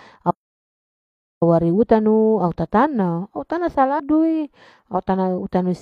au au uwari utanu, au tatana, au tanasaladu'e, utanu